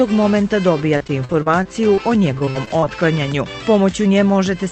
momenta dobijate informaciju o njegovom otklanjanju. Pomoću nje možete